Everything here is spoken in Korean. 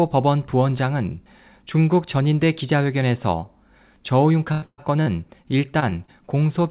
법원 부원장은 중국 전인대 기자회견에서 저우융캉 사건은 일단